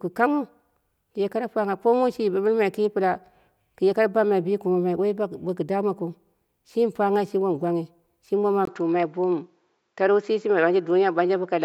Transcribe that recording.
kanghu kusye koro pangha ko muu shi ɓeɓɨmamai ki pɨla kuye kare babmai. Di kumomai woi bau damekɨu shimi panghai wom gwan ghai shimi wom am tumai bomu tarou shishi ɓanje duniya mu ɓauje boko